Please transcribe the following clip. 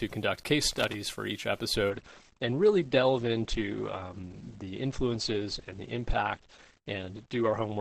to conduct case studies for each episode and really delve into um, the influences and the impact and do our homework